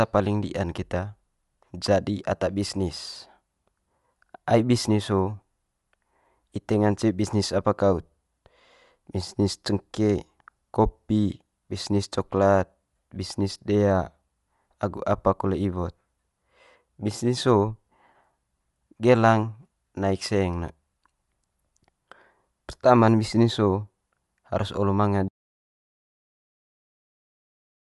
paling dia'n keta jadi ata bisnis, ai bisnis ho ite ngance bisnis apa kaut. Bisnis cengke, kopi, bisnis coklat, bisnis dea agu apa kole iwo'd, bisnis ho gelang naik seng ne. Pertama'n bisnis ho harus olo manga